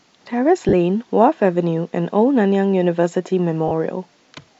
Terrasse Lane Wharf Avenue and Old Nanyang University Memorial